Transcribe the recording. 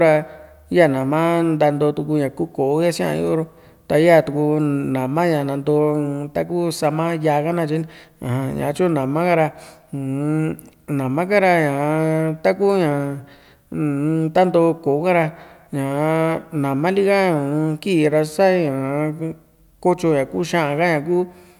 ra yaa nama nantotuku ña ku ko´o yasia´yo ta yaatuku nama ña nanto uun taku sama yaa nakatye ni aja ñatyu namaka ra uu-n nama ka ra ñaa ta kuu ña uu-m ntantoo ko´o ha´ra ñaa namali ka aa kii ra sa ñaa kotyo ña ku xa´an ha ña kuu